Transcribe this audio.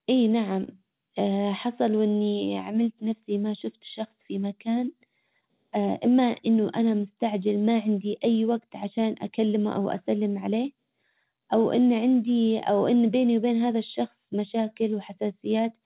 اي نعم حصل واني عملت نفسي ما شفت شخص في مكان اما انه انا مستعجل ما عندي اي وقت عشان اكلمه او اسلم عليه او ان عندي او ان بيني وبين هذا الشخص مشاكل وحساسيات